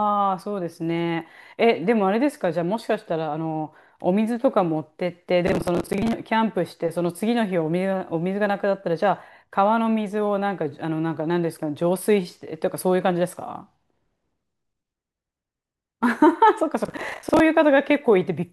ああ、そうですね。え、でもあれですか、じゃあもしかしたら、あの、お水とか持ってって、でもその次の、キャンプして、その次の日お水が、お水がなくなったら、じゃあ、川の水をなんか、あの、なんか、なんですか、浄水して、とか、そういう感じですか そっかそっか。そういう方が結構いてびっ